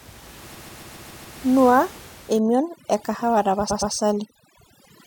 nuaa emion ekahawa tapasali